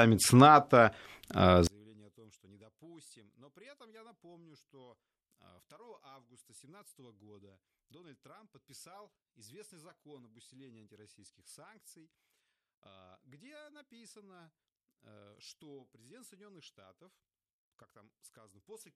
саммит с НАТО, заявление о том, что не допустим, но при этом я напомню, что 2 а, августа 2017 года Дональд Трамп подписал известный закон об усилении антироссийских санкций, а, где написано, э, что президент Соединенных Штатов, как там сказано, после